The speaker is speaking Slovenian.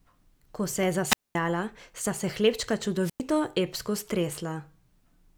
Ko se je zasmejala, sta se hlebčka čudovito, epsko stresla.